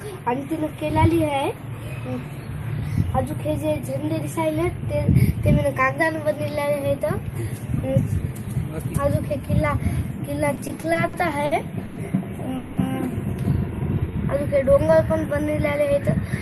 आणखीनं केलेली आहे अजून हे जे झेंडे दिसायले ते ते मी म्हणजे कागदानं बनलेले आहेत अजूक हे किल्ला किल्ला चिखलाचा आहे अजून हे डोंगर पण बनलेले आहेत